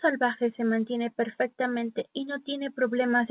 salvaje se mantiene perfectamente y no tiene problemas